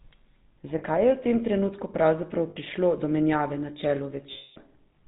Zakaj je v tem trenutku pravzaprav prišlo do menjave na čelu Večera?